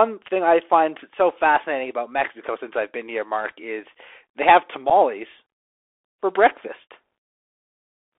one thing I find so fascinating about Mexico since I've been here, Mark, is they have tamales for breakfast.